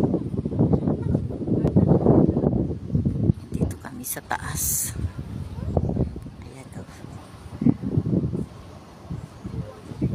sa taas. Ayan o.